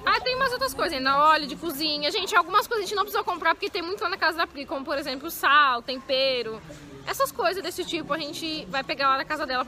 Ah, tem umas outras coisas ainda, óleo de cozinha. Gente, algumas coisas a gente não precisa comprar porque tem muito lá na casa da Pri, como por exemplo sal, tempero. Essas coisas desse tipo a gente vai pegar lá na casa dela